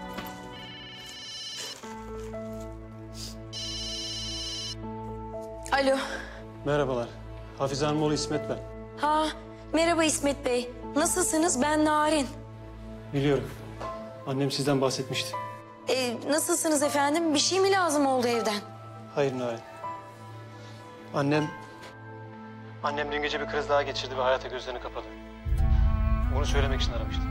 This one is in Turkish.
Alo. Merhabalar. Hafize Hanımoğlu İsmet ben. Ha, Merhaba İsmet Bey. Nasılsınız? Ben Narin. Biliyorum. Annem sizden bahsetmişti. Ee, nasılsınız efendim? Bir şey mi lazım oldu evden? Hayır Narin. Annem... Annem dün gece bir kriz daha geçirdi ve hayata gözlerini kapadı. Onu söylemek için aramıştım.